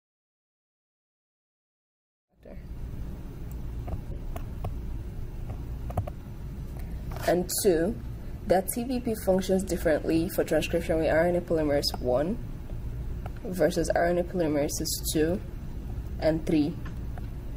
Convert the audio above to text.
transcription factor. And two, that TBP functions differently for transcription with RNA polymerase 1 versus RNA polymerases 2 and 3